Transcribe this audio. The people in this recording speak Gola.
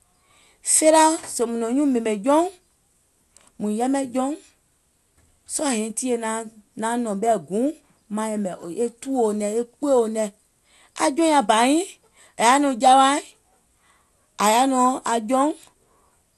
Felaa, sèèùm nɔ̀ŋ nyuùŋ ɓèmè jɔùŋ, mùŋ yɛmɛ̀ jɔùŋ, sɔɔ̀ nyɛ̀iŋ tìyèe naŋ nɔ̀ŋ ɓɛ̀ guùŋ naŋ yɛ̀mɛ̀ e tùwouŋ nɛ̀, e kpèèuŋ nɛ̀, aŋ jɔùŋ nyaŋ bà nyiŋ. Aŋ jɔùŋ nyaŋ bà nyiŋ àŋ yaà nɔŋ jawaì, àŋ yaȧ nɔŋ aŋ jɔùŋ,